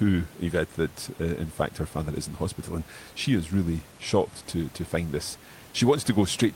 to Yvette that, uh, in fact, her father is in hospital, and she is really shocked to to find this. She wants to go straight